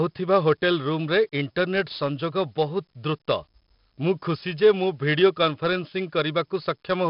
ରହୁଥିବା ହୋଟେଲ ରୁମରେ ଇଣ୍ଟରନେଟ ସଂଯୋଗ ବହୁତ ଦ୍ରୁତ। ମୁଁ ଖୁସି ଯେ ମୁଁ ଭିଡିଓ କନଫରେନ୍ସିଂ କରିବାକୁ ସକ୍ଷମ